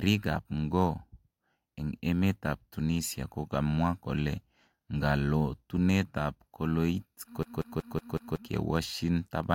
Ngerik ap ngoo, en emet ap Tunisia kokomwa kole ngalotunet ap coloit kewashin tapan